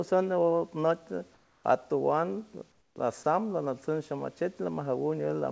tison ñiwew meat atuan lasam lanachut shimachet lamajawuw ñew